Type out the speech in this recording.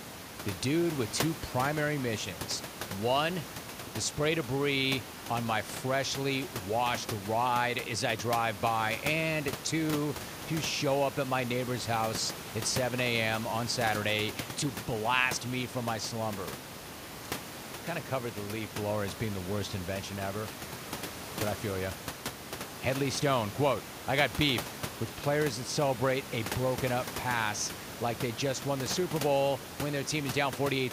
the dude with two primary missions. One, to spray debris on my freshly washed ride as I drive by, and two, to show up at my neighbor's house at 7 a.m. on Saturday to blast me from my slumber. I've kind of covered the leaf blower as being the worst invention ever, but I feel you. Headley Stone, quote, I got beef with players that celebrate a broken up pass like they just won the Super Bowl when their team is down 48